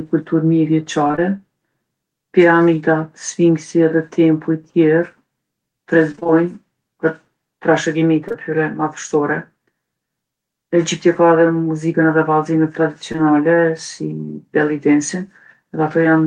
kulturë mijëvjeçare. Piramidat, sfinksi edhe tempujt tjerë tregojnë për trashëgimi të tyre madhshtore. Egjipti e ka edhe muzikën edhe vallzimet tradicionale, si belli densin dhe ato janë